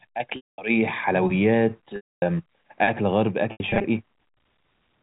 اكل صريح حلويات آه اكل غرب اكل شرقي